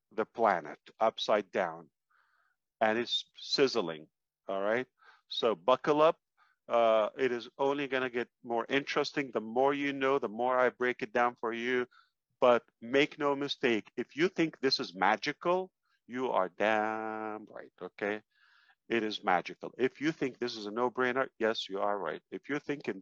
the planet upside down and it's sizzling, all right? So buckle up. Uh, it is only going to get more interesting. The more you know, the more I break it down for you, but make no mistake, if you think this is magical, you are damn right, okay? It is magical. If you think this is a no-brainer, yes, you are right. If you're thinking